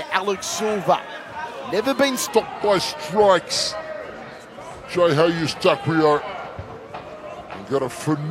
Alex Silva. Never been stopped by strikes. Geje Eustaquio got a